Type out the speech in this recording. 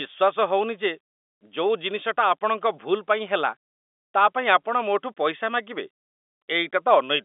ବିଶ୍ୱାସ ହଉନି ଯେ ଯୋଉ ଜିନିଷଟା ଆପଣଙ୍କ ଭୁଲ୍ ପାଇଁ ହେଲା, ତା'ପାଇଁ ଆପଣ ମୋ'ଠୁ ପଇସା ମାଗିବେ । ଏଇଟା ତ ଅନୈତିକ